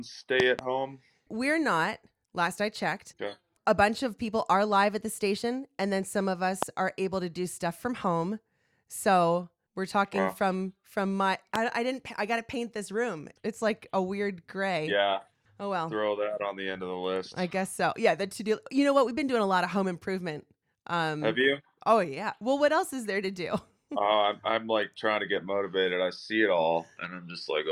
stay at home? We're not. Last I checked. Okay. A bunch of people are live at the station, and then some of us are able to do stuff from home. So we're talking wow. from from my. I, I didn't. I got to paint this room. It's like a weird gray. Yeah. Oh well. Throw that on the end of the list. I guess so. Yeah, the to do. You know what? We've been doing a lot of home improvement. Um, Have you? Oh yeah. Well, what else is there to do? uh, I'm, I'm like trying to get motivated. I see it all, and I'm just like,